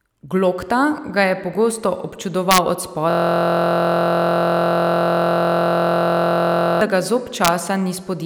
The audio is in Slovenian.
Glokta ga je pogosto občudoval od spodaj, da ga zob časa ni